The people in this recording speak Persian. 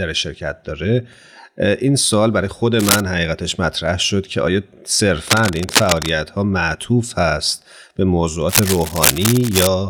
در شرکت داره این سوال برای خود من حقیقتش مطرح شد که آیا صرفا این فعالیت ها معطوف هست به موضوعات روحانی یا